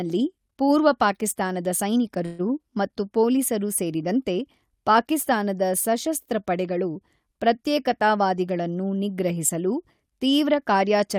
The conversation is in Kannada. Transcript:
ಪೂರ್ವ ಪಾಕಿಸ್ತಾನದ ಸೈನಿಕರು ಮತ್ತು ಪೊಲೀಸರು ಸೇರಿದಂತೆ, ಪಾಕಿಸ್ತಾನದ ಸಶಸ್ತ್ರ ಪಡೆಗಳು ಪ್ರತ್ಯೇಕತಾವಾದಿಗಳನ್ನು ನಿಗ್ರಹಿಸಲು ತೀವ್ರ